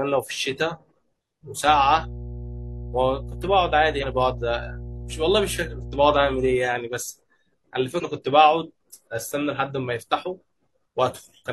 لو في الشتاء وساقعه وكنت بقعد عادي بقعد مش والله مش فاكر كنت بقعد اعمل ايه يعني بس اللي فاكر كنت بقعد استنى لحد ما يفتحوا وادخل وكان